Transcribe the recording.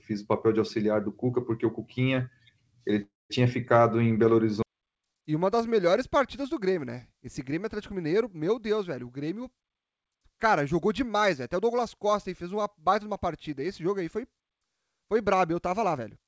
fiz o papel de auxiliar do Cuca porque o Cuquinha ele tinha ficado em Belo Horizonte. E uma das melhores partidas do Grêmio, né? Esse Grêmio Atlético Mineiro, meu Deus, velho. O Grêmio, cara, jogou demais, velho. Até o Douglas Costa aí fez uma baita de uma partida. Esse jogo aí foi, foi brabo. Eu tava lá, velho.